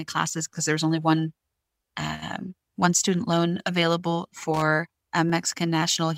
classes because there was only one um, one student loan available for a Mexican national